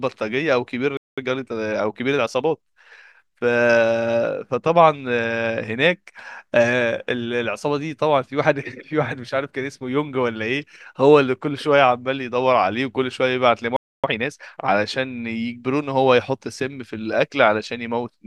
البلطجيه او كبير رجال او كبير العصابات ف... فطبعا آه، هناك آه، ال- العصابه دي طبعا في واحد في واحد مش عارف كان اسمه يونج ولا ايه هو اللي كل شويه عمال يدور عليه وكل شويه يبعت لمحي ناس علشان يجبروه ان هو يحط سم في الاكل علشان يموت